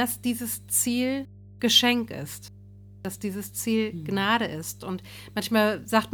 dass dieses Ziel Geschenk ist dass dieses Ziel mhm. Gnade ist. Und manchmal sagt